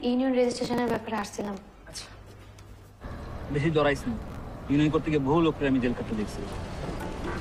Union রেজিস্ট্রেশনের ব্যাপারে আসছিলাম আচ্ছা। বেশি না ইউনিয়ন করতে গিয়ে বহু লোককে আমি জেল দেখছি